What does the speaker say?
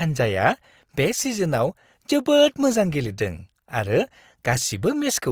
हान्जाया बे सिजनआव जोबोद मोजां गेलेदों आरो गासिबो मेचखौनो